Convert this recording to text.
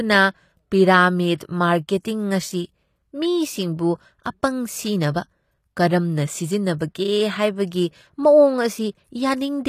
ꯑꯗꯨꯅ ꯄꯤꯔꯥꯃꯤꯗ ꯃꯥꯔꯀꯦꯇꯤꯡ ꯑꯁꯤ ꯃꯤꯁꯤꯡꯕꯨ ꯑꯄꯪ ꯁꯤꯅꯕ ꯀꯔꯝꯅ ꯁꯤꯖꯤꯟꯅꯕꯒꯦ ꯍꯥꯏꯕꯒꯤ ꯃꯋꯣꯡ ꯑꯁꯤ ꯌꯥꯅꯤꯡꯗꯦ